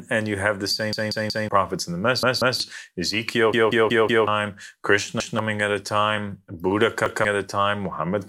and you have the same thing with the prophets and the messengers, Ezekiel coming at a time, Krishna coming at a time, Buddha coming at a time, Muhammad